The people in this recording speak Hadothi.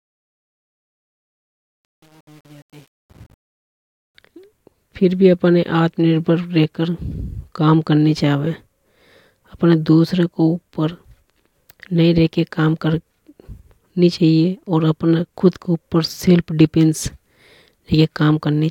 जाने से हम एक जगह बैठ जाते है। फिर भी अपन आत्मनिर्भर रेके काम करनी चावे। अपन दूसरा के ऊपर रेंके काम नि करनी चाहिए और अपन खुद के ऊपर सेल्फडिपेंस के लिए काम करनी